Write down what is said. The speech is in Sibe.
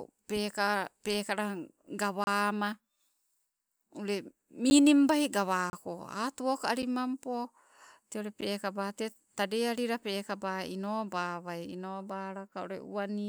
peeka pekala gawama ule minim bai gawako. Hat wok alimampo, tee ule peekaba tee tade alila peekaba inobawai. Inobala ka ule uwani